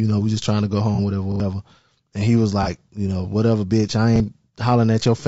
You know, we just trying to go home, whatever, whatever." and he was like, you know, whatever, bitch, I ain't hollering at your fat